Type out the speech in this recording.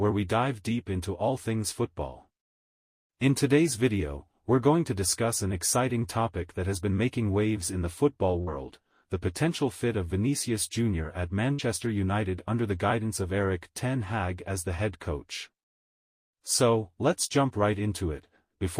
where we dive deep into all things football. In today's video, we're going to discuss an exciting topic that has been making waves in the football world, the potential fit of Vinicius Jr. at Manchester United under the guidance of Erik Ten Hag as the head coach. So, let's jump right into it, before